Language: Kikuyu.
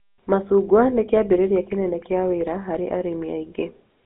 Macungwa nĩ kĩambĩrĩria kĩnene kĩa wĩra harĩ arĩmi aingĩ